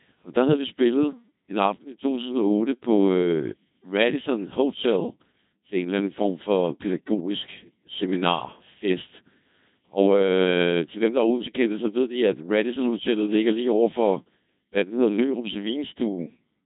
og der havde vi spillet en aften i 2008 på øh, Radisson Hotel til en eller anden form for pædagogisk seminarfest. Og øh, til dem, der er Odense kendte, så ved de, at Radisson Hotellet ligger lige over for, hvad den hedder, Lørups Vinstue